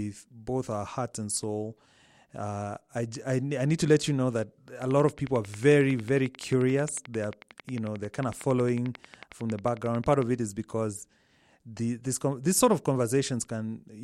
with both our heart and soul. Uh, I, I, I, need to let you know that a lot of people are very, very curious. They're, you know, they're kind of following from the background. Part of it is because the, this, this sort of conversations can, you